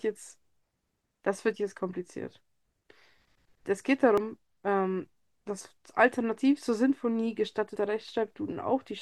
jetzt, das wird jetzt kompliziert. Es geht darum, ähm, dass alternativ zur Sinfonie gestattete Rechtschreibduden auch die